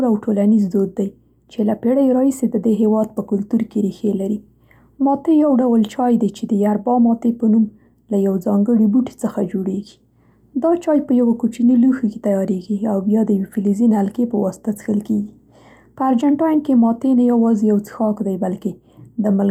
او ټولنیز دود دی، چې له پېړیو راهیسې د دې هېواد په کلتور کې ریښې لري. ماتې یو ډول چای دی چې د "یربا ماتې" په نوم له یو ځانګړي بوټي څخه جوړیږي. دا چای په یوه کوچني لوښي کې تیارېږي، او بیا د یوې فلزي نلکې په واسطه څښل کیږي. په ارجنټاین کې، ماتې نه یوازې یو څښاک دی، بلکې د